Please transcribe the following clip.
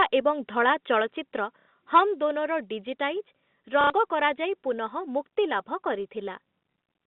ଏବଂ ଧଳା ଚଳଚ୍ଚିତ୍ର 'ହମ୍ ଦୋନୋ'ର ଡିଜିଟାଇଜ୍, ରଙ୍ଗ କରାଯାଇ ପୁନଃ ମୁକ୍ତିଲାଭ କରିଥିଲା ।